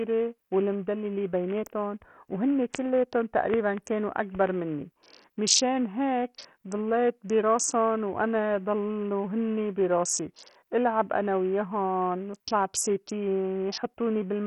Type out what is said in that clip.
والمدلّلة بيناتن، وهنّي كلُّايتُن تئريباً كانو أكبر منّي مِشان هيك ضلّيت بي راسُن وأنا ضلّو هنّي بي راسي إلعب أنا ويّاهُن، نِطْلع بساتين، يحطّوني